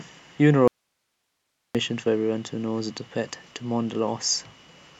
funeral permission for everyone to knows the pet to mourn the loss